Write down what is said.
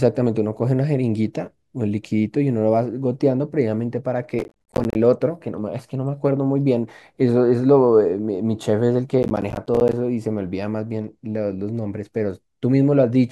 exactamente, uno coge una jeringuita, un liquidito y uno lo va goteando previamente para que con el otro, que no me, es que no me acuerdo muy bien, eso es lo, eh, mi, mi chef es el que maneja todo eso y se me olvida más bien lo- los nombres, pero tú mismo lo has